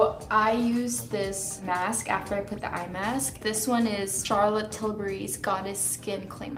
I use this mask after I put the eye mask. This one is Charlotte Tilbury's Goddess Skin Clay